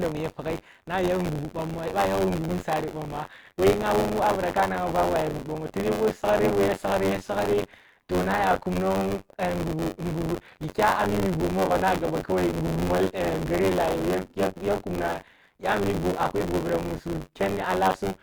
ya paghe na yag ngubu bama, ъo a yago ngubu nsare bamma boyi ghabo mu babira ka nawini babu a yer mur bamma tebe ъo sagre bo ya sagre ya sagre toh na aya kum awong ngubu ngubu gi kya a mimi boh nwogwo, na a gaba ka wai ngubu gere lah yo, yak ya kumna ya mini boh a kwai boh ъira musu kyonni a lahsum